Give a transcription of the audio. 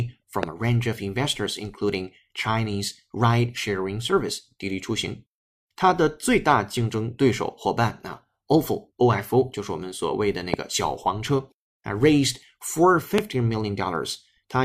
from a range of investors, including Chinese ride-sharing service 滴滴出行。它的最大竞争对手伙伴啊，Ofo OFO Raised 450 dollars. million dollars，它